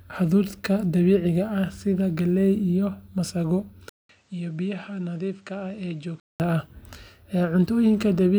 hadhuudhka dabiiciga ah sida galley iyo masago, iyo biyaha nadiifta ah ee joogtada ah. Cuntooyinkan